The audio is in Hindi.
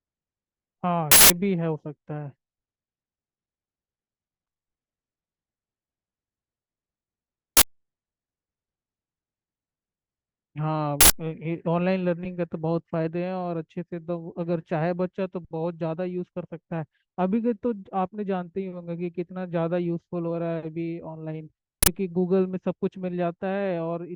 हाँ ये भी है हो सकता है हाँ ऑनलाइन लर्निंग का तो बहुत फायदे हैं और अच्छे से तो अगर चाहे बच्चा तो बहुत ज़्यादा यूज़ कर सकता है अभी के तो आपने जानते ही होंगे कि कितना ज़्यादा यूज़फुल हो रहा है अभी ऑनलाइन क्योंकि गूगल में सब कुछ मिल जाता है और